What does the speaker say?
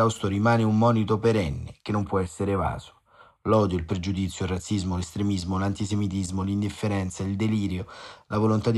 rimane un monito perenne che non può essere evaso. L'odio, il pregiudizio, il razzismo, l'estremismo, l'antisemitismo, l'indifferenza, il delirio, la volontà di